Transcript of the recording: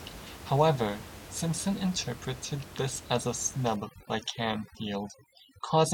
However, Simpson interpreted this as a snub by Camfield, causing